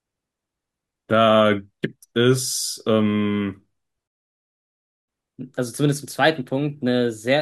Da gibt es, ähm, also zumindest im zweiten Punkt, eine sehr